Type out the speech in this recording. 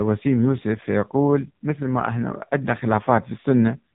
وسيم يوسف فيقول مثل ما احنا عندنا خلافات في السنة